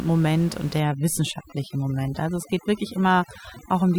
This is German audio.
Moment und der wissenschaftliche Moment. Also es geht wirklich immer auch um